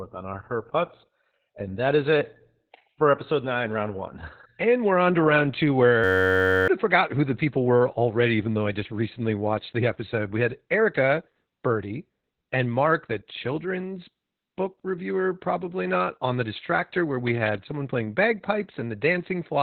forth on our, her putts. And that is it for episode nine, round one. And we're on to round two, where of forgot who the people were already, even though I just recently watched the episode. We had Erica, Birdie, and Mark, the children's book reviewer, probably not, on The Distractor, where we had someone playing bagpipes and the dancing